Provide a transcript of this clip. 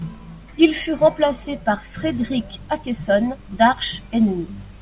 Il fut remplacé par Fredrik Åkesson d'Arch Enemy.